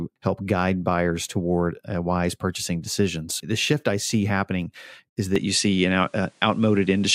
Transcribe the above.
help guide buyers toward wise purchasing decisions. The shift I see happening is that you see an out, uh, outmoded